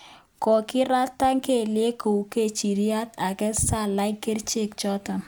Kogirata kelyek kou kechiryet age sala kericheek choto